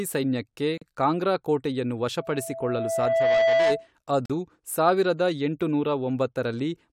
ಸೈನ್ಯಕ್ಕೆ ಕಾಂಗ್ರಾ ಕೋಟೆಯನ್ನು ವಶಪಡಿಸಿಕೊಳ್ಳಲು ಸಾಧ್ಯವಾಗದೇ, ಅದು ಸಾವಿರದ ಎಂಟುನೂರ ಒಂಬತ್ತರಲ್ಲಿ